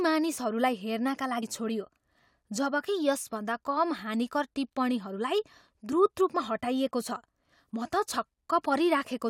मानिसहरूलाई हेर्नाका लागि छोडियो जबकि यसभन्दा कम हानिकर टिप्पणीहरूलाई द्रुत रूपमा हटाइएको छ? म त छक्क परिराखेको